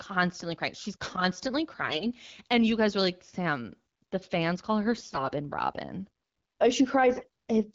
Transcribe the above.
constantly crying? She's constantly crying. And you guys were like, Sam, the fans call her Sob and Robyn. Oh, she cries